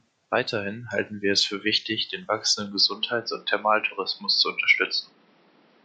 Weiterhin halten wir es für wichtig, den wachsenden Gesundheits- und Thermaltourismus zu unterstützen.